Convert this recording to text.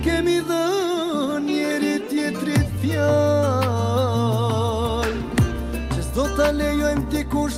Kemi dhe njeri tjetrit fjall Që s'do të lejojmë t'i kusht